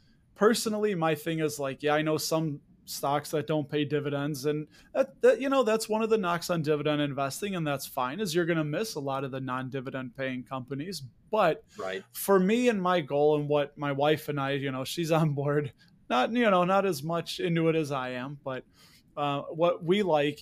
personally, my thing is like, yeah, I know some stocks that don't pay dividends. And that, that you know, that's one of the knocks on dividend investing. And that's fine is you're going to miss a lot of the non dividend paying companies. But right. for me and my goal and what my wife and I, you know, she's on board, not, you know, not as much into it as I am, but uh, what we like